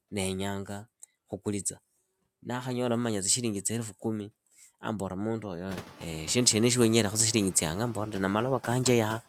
ndenyaa khukulitsa. Ndakanyolamu khuli tsielefu kumi ambora munduoyo shindu shienisho wenyelekhu shilinji tsianga. Ambola ndi na malova kanje yaha